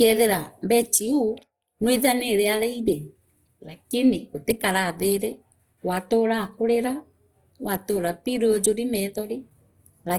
ukethira mbechaiu nwithaniire aria iri lakini utikaraathiiri waaturaa kurira watura pillow yujuri methori